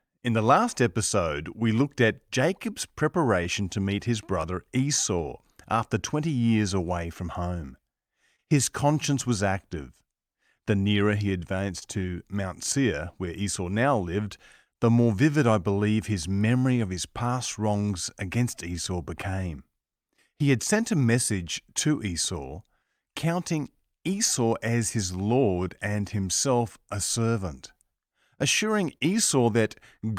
in the last episode, we looked at Jacob's preparation to meet his brother Esau after 20 years away from home. His conscience was active. The nearer he advanced to Mount Seir, where Esau now lived, the more vivid I believe his memory of his past wrongs against Esau became. He had sent a message to Esau, counting Esau as his lord and himself a servant assuring Esau that